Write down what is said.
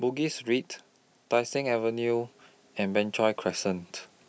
Bugis Street Tai Seng Avenue and Crescent